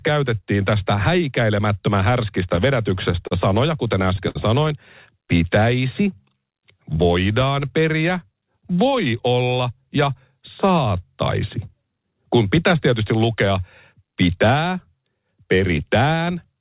käytettiin tästä häikäilemättömän härskistä vedätyksestä sanoja, kuten äsken sanoin, pitäisi, voidaan periä, voi olla ja saattaisi. Kun pitäisi tietysti lukea pitää, peritään,